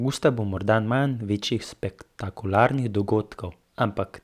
Avgusta bo morda manj večjih spektakularnih dogodkov, ampak